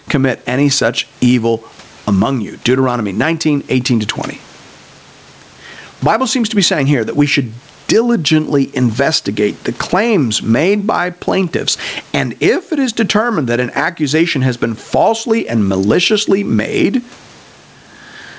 commit any such evil among you. Deuteronomy 19, 18 to 20. Bible seems to be saying here that we should diligently investigate the claims made by plaintiffs, and if it is determined that an accusation has been falsely and maliciously made,